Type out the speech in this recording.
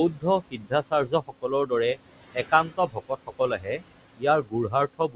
বৌদ্ধ সিদ্ধাচাৰ্যসকলৰ দৰে একান্ত ভকতসকলেহে ইয়াৰ গূঢ়াৰ্থ বুজিব